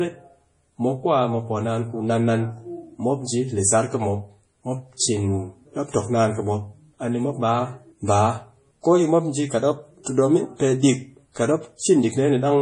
riret, mop ku a mɨ poo naan ku nan nan mop nji la sar kɨ mop, mop cin, mop tok naan kɨ mop, a ni mop ba baa, ko yi mop ji kat mop, domin pe ɗik, kat mop cin ɗik dee ni dang